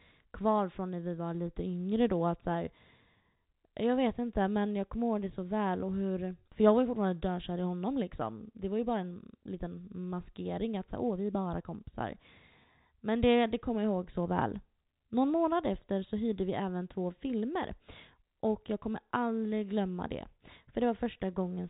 kvar från när vi var lite yngre då. Att så här, jag vet inte, men jag kommer ihåg det så väl och hur... För jag var ju fortfarande dökär i honom liksom. Det var ju bara en liten maskering att så, åh, vi är bara kompisar. Men det, det kommer jag ihåg så väl. Någon månad efter så hyrde vi även två filmer. Och jag kommer aldrig glömma det. För det var första gången